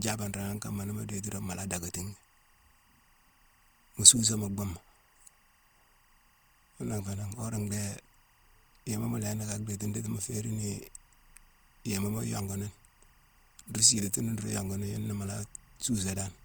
jaabé nrééghane kama ni mu déti dorong mu la daakatighi, mu suusé mu bhuuma. Ghuna nfé nangh. Wora ndhéé yéma mu lééni ka dhéti ni, nditi mu féérine ni yéma mu yongu ni. Nruu siitatini nruu yongu ni, yune mu la suusé dan,